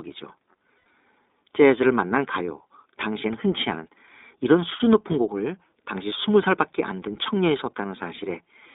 곡이죠. 재즈를 만난 가요, 당시엔 흔치 않은 이런 수준 높은 곡을 당시 20살밖에 안 된 청년이 썼다는 사실에